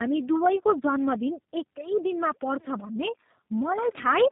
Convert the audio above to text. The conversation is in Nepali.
हामी दुवैको जन्मदिन एकै दिनमा पर्छ भन्ने मलाई थाहै